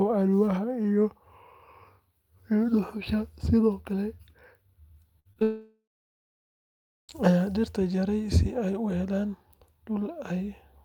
alwaaxa iyo dhuxusha, sidoo kale dhirta jaraya si ay u helaan dhul ay